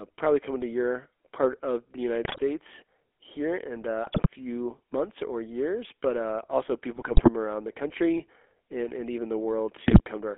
probably coming to your part of the United States here in uh, a few months or years. But uh, also, people come from around the country and and even the world to come to our